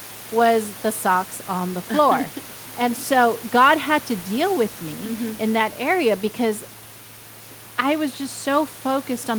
was the socks on the floor. and so God had to deal with me mm-hmm. in that area because I was just so focused on